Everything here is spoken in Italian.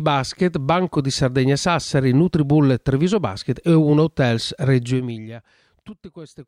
Basket, Banco di Sardegna Sassari, Nutribull Treviso Basket e Uno Hotels Reggio Emilia. Tutte queste